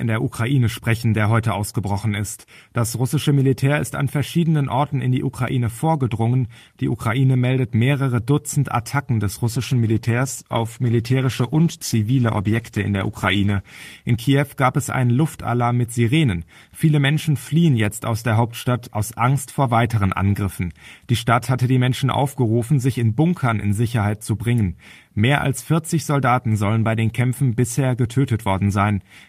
in der Ukraine sprechen, der heute ausgebrochen ist. Das russische Militär ist an verschiedenen Orten in die Ukraine vorgedrungen. Die Ukraine meldet mehrere Dutzend Attacken des russischen Militärs auf militärische und zivile Objekte in der Ukraine. In Kiew gab es einen Luftalarm mit Sirenen. Viele Menschen fliehen jetzt aus der Hauptstadt aus Angst vor weiteren Angriffen. Die Stadt hatte die Menschen aufgerufen, sich in Bunkern in Sicherheit zu bringen. Mehr als 40 Soldaten sollen bei den Kämpfen bisher getötet worden sein.